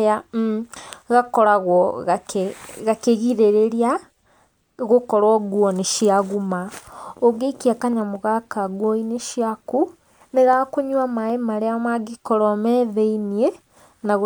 gakoragwo gakĩgirĩrĩria, nĩ gũkorwo nguo nĩ cia guma, ũngĩikia kanyamũ gaka nguo-inĩ ciaku nĩ gakunywa maĩ marĩ mangĩkorwo me thĩiniĩ na